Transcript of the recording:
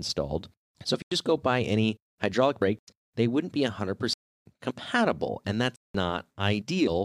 installed. So if just go buy any hydraulic brakes, they wouldn't be 100% compatible. And that's not ideal